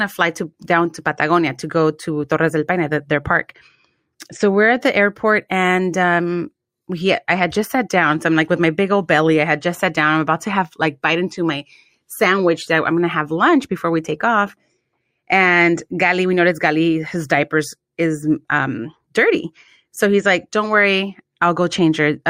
going to fly to down to Patagonia to go to Torres del Paine, the, their park so we're at the airport and um, he I had just sat down. So I'm like with my big old belly, I had just sat down. I'm about to have like bite into my sandwich that I'm gonna have lunch before we take off. And Gali, we noticed Gali, his diapers is um, dirty. So he's like, Don't worry, I'll go change her.